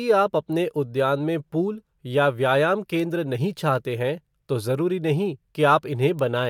आप अपने उद्यान में पूल या व्यायाम केन्द्र नहीं चाहते हैं तो जरूरी नहीं कि आप इन्हें बनाएं।